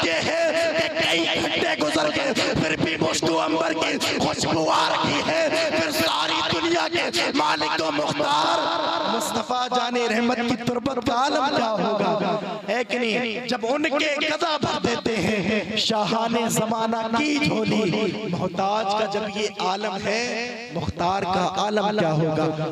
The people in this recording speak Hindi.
कई घंटे गुजर गए फिर भी मुश्तू अंबर की खुशबू आ रही है फिर सारी दुनिया के मालिक मुख्तार मुस्तफ़ा जाने रहमत की तुरबत का आलम क्या होगा नहीं जब उनके भर देते हैं शाहान जमाना की झोली मोहताज का जब ये आलम है मुख्तार का आलम क्या होगा